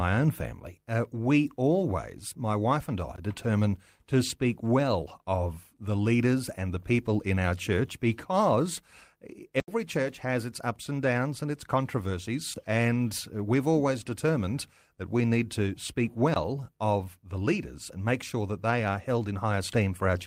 my own family, uh, we always, my wife and I, determine to speak well of the leaders and the people in our church because every church has its ups and downs and its controversies, and we've always determined that we need to speak well of the leaders and make sure that they are held in high esteem for our